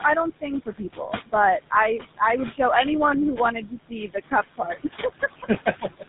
I don't sing for people, but I I would show anyone who wanted to see the cup part.